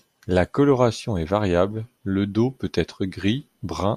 La coloration est variable; le dos peut être gris, brun